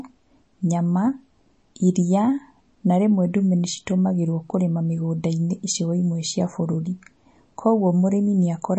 nyama, iria, na rĩmwe ndume nĩ citũmagĩrwo kũrĩma mĩgũnda-inĩ icigo imwe cia bũrũri, koguo mũrĩmi nĩ